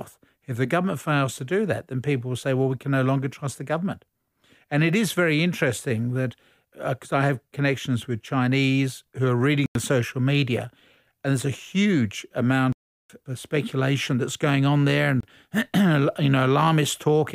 If the government fails to do that, then people will say, well, we can no longer trust the government. And it is very interesting that, because uh, I have connections with Chinese who are reading the social media, and there's a huge amount uh, speculation that's going on there and, you know, alarmist talk,